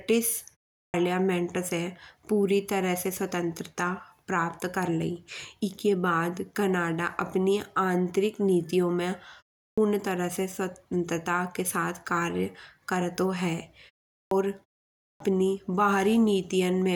British parliament से पूरी तरह से स्वतंत्रता प्राप्त कर लई। ए के बाद कनाडा अपनी आंतरिक नीतियों में पूर्ण तरह से स्वतंत्रता के साथ कार्य करतो है। और अपनी बाहरी नीतियों में